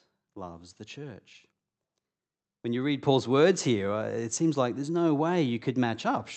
loves the church? When you read Paul's words here, uh, it seems like there's no way you could match up,